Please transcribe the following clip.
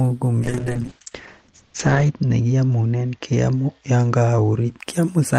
kumiat ndeni sait nekiamunen keamu Yoon kakaourit kiamu